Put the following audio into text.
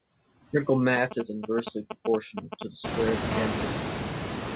The critical mass is inversely proportional to the square of the density.